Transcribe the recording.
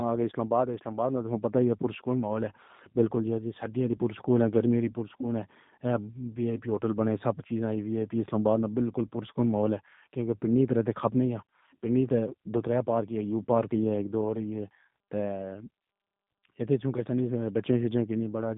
گازی آباد اسلام آباد پتہ ہی سکون ماحول اے۔ بلکل جئیں سردیاں، پُور سکون اے۔ گرمی دا پورا سکون اے۔ وی آئی پی ہوٹل بݨے سَبھ چیئں وی آئی پی۔ اسلام آباد اچ بلکل سکون ماحول اے۔ کیوں جو پنڈی طرح دا آپݨی پنڈی تے ݙو ترئے پارک یو پارک ایہ ݙو تے ایہ تاں اِتنا وݙا جو وݙیاں وݙیاں